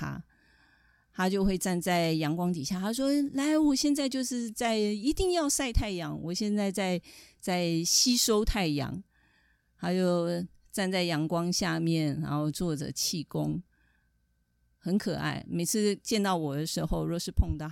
他。他就会站在阳光底下。他说：“来，我现在就是在，一定要晒太阳。我现在在在吸收太阳，还就站在阳光下面，然后做着气功，很可爱。每次见到我的时候，若是碰到，